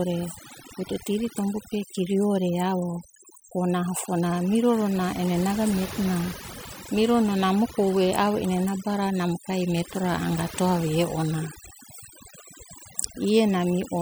re inderi be tombu kiri ore avo ona na miroro na enana ga na mirono namo kogue namo bara ai miretora angato avo e ona ie na mihe